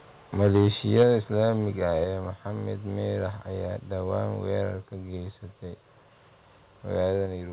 Maleeshiyada Islaamiga ah ee Maxamed Merah ayaa dhawaan weerar ka geystay magaalada Nairobi.